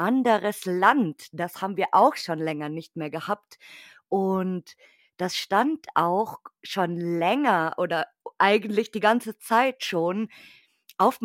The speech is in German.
anderes Land. Das haben wir auch schon länger nicht mehr gehabt. Und das stand auch schon länger oder eigentlich die ganze Zeit schon auf